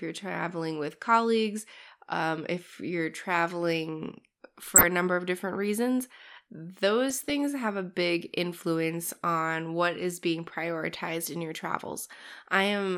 you're traveling with colleagues, um, if you're traveling for a number of different reasons, those things have a big influence on what is being prioritized in your travels. I am